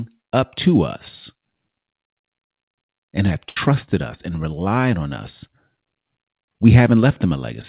up to us and have trusted us and relied on us. We haven't left them a legacy.